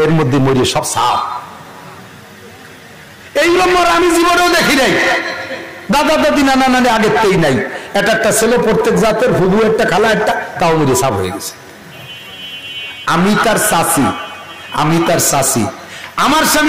এর মধ্যে মরিয়ে সব সাপ এইরম আমি জীবনেও দেখি নাই দাদা দাদি নানা নানি আগেরতেই নাই এটা একটা ছেলে প্রত্যেক জাতের ভুবু একটা খালা একটা তাও মেরে সাপ হয়ে গেছে আমি তার চাষি আমি তার চাষি আমার স্বামীটা